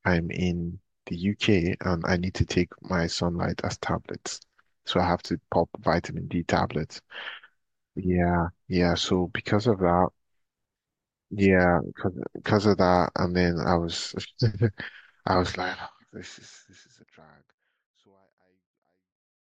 I'm in the UK and I need to take my sunlight as tablets. So I have to pop vitamin D tablets. Yeah, yeah. So because of that, yeah, because of that, and then I was, I was like, "Oh, this is this is a drag. So I I I